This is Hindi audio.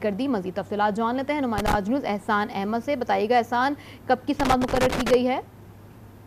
कर दी मजीद तफसी जान लेते हैं नुमाइंदा आजनूज एहसान अहमद से बताइएगा एहसान कब की समात मुकर की गई है